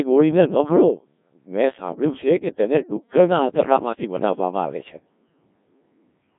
ગોળીને ન ગળો. મેં સાંભળ્યું છે કે તેને ડુક્કરના આંતરડામાંથી બનાવવામાં આવે છે.